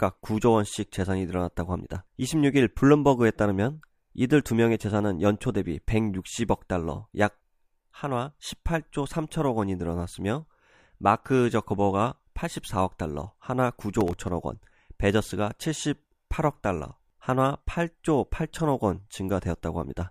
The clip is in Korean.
9조 원씩 재산이 늘어났다고 합니다. 26일 블룸버그에 따르면 이들 두 명의 재산은 연초 대비 160억 달러, 약 한화 18조 3천억 원이 늘어났으며 마크 저커버가 84억 달러, 하나 9조 5천억 원, 베저스가 78억 달러, 하나 8조 8천억 원 증가되었다고 합니다.